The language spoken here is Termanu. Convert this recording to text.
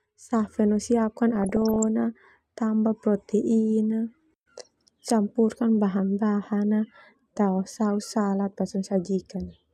Safe no siapkan adona tambah protein campuran. Bahan bahan tao saos salat basa sona sajikan.